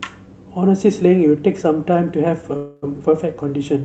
it will take some time to have a condition